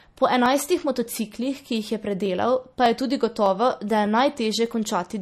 Po enajstih motociklih, ki jih je predelal, pa je tudi gotovo, da je najtežje končati